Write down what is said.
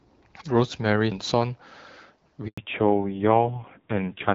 Rosemary Tessensohn Wee Cho Yaw and